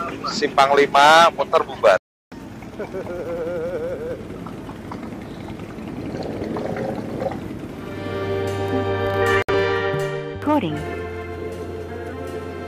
Simpang 5, muter bubar. recording.